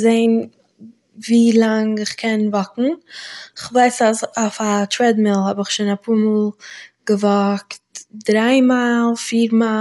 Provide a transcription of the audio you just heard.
געזעהן ווי לאנג איך קען וואקן. איך ווייס אז אויף א טרעדמיל האב איך שוין א פאר מאל געוואקט דריי מייל, פיר מייל,